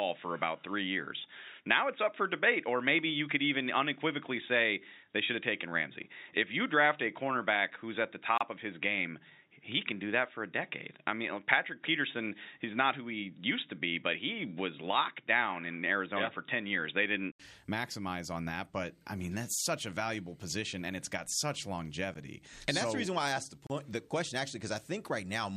call for about three years. Now it's up for debate, or maybe you could even unequivocally say they should have taken Ramsey. If you draft a cornerback who's at the top of his game, he can do that for a decade. I mean, Patrick Peterson is not who he used to be, but he was locked down in Arizona yeah. for 10 years. They didn't maximize on that, but I mean, that's such a valuable position and it's got such longevity. And so, that's the reason why I asked the point the question actually because I think right now